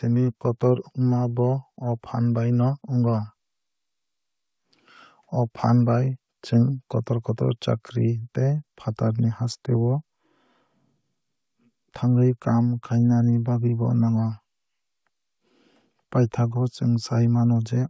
simi kotor wngma bo o phaan bai no wngo. O phaan bai chwng kotor kotor chakri tei fatarni haste o thangwui kaam khaina bagwui bo nango. Paithago chwng sai mano je